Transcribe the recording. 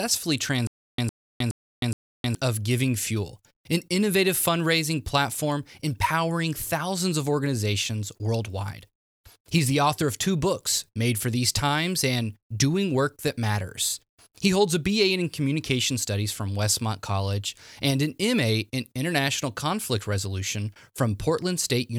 successfully transitioned of Giving Fuel, an innovative fundraising platform empowering thousands of organizations worldwide. He's the author of two books, Made for These Times and Doing Work That Matters he holds a BA in Communication Studies from Westmont College and an MA in International Conflict Resolution from Portland State